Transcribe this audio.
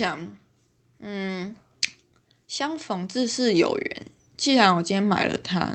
想。嗯，相逢自是有缘。既然我今天买了它，